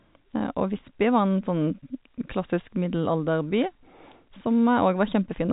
Og Visby var en sånn klassisk middelalderby som òg var kjempefin